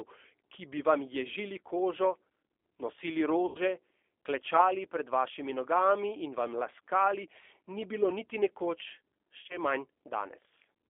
ki bi vam ježili kožo, nosili rože, klečali pred vašimi nogami in vam laskali, ni bilo niti nekoč, še manj danes.